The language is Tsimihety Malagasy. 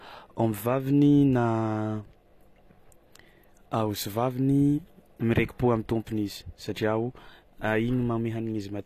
Aomby vaviny na aosy vaviny; mireki-pô amin'ny tômpiny izy satria o igny magnome hanigny izy